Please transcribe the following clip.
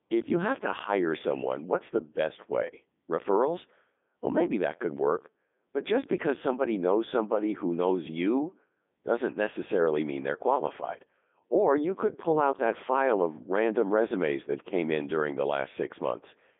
If you have to hire someone, what's the best way? Referrals? Well, maybe that could work. But just because somebody knows somebody who knows you doesn't necessarily mean they're qualified. Or you could pull out that file of random resumes that came in during the last six months.